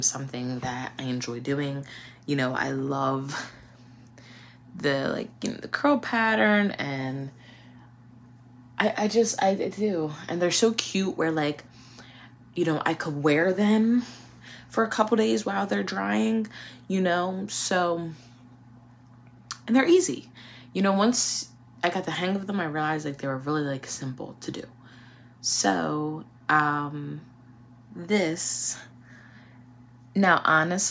something that I enjoy doing. You know, I love the like you know, the curl pattern and I, I just I, I do and they're so cute where like you know I could wear them for a couple days while they're drying you know so and they're easy you know once I got the hang of them I realized like they were really like simple to do so um this now honestly